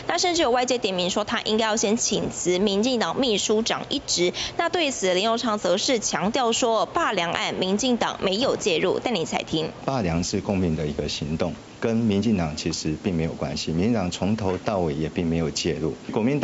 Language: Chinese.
那甚至有外界点名说他应该要先请辞民进党秘书长一职。那对此，林佑昌则是强调说罢两案，民进党没有介入。带你采听，罢两是公民的一个行动。跟民进党其实并没有关系，民进党从头到尾也并没有介入。国民